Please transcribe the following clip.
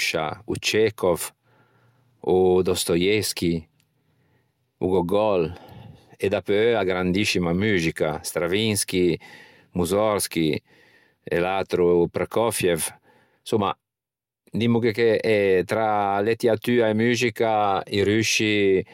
ruscia, o Chechov, o Dostoevskij, o Gogol e dapeu a grandiscima muxica o Stravinskij, Musorgskij, e l'atro o Prokof'ev, insomma dimmoghe che eh tra lettiatua e muxica i rusci